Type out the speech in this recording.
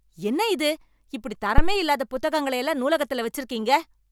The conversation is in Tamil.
என்ன இது. இப்படி தரமே இல்லாத புத்தகங்களை எல்லாம் நூலகத்துல வெச்சுருக்கீங்க.